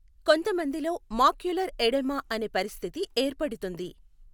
కొంతమందిలో macular oedema అనే పరిస్థితి ఏర్పడుతుంది.